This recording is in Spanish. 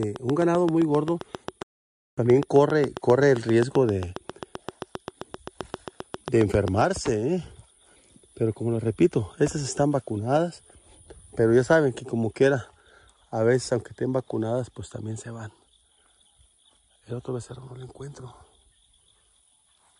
un ganado muy gordo también corre, corre el riesgo de, de enfermarse. ¿eh? Pero como les repito, Estas están vacunadas. Pero ya saben que como quiera, a veces aunque estén vacunadas, pues también se van. El otro becerro no lo encuentro.